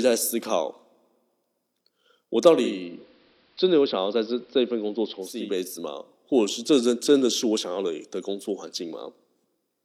在思考，我到底真的有想要在这这份工作从事一辈子吗？或者是这真真的是我想要的的工作环境吗？